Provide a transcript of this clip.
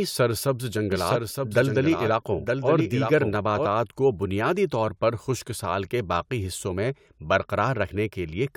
سرسبز جنگلات، دلدلی علاقوں اور دیگر نباتات کو بنیادی طور پر خشک سال کے باقی حصوں میں برقرار رکھنے کے لیے